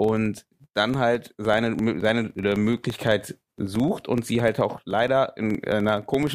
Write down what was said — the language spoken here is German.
und dann halt seine, seine äh, Möglichkeit sucht und sie halt auch leider in einer komischen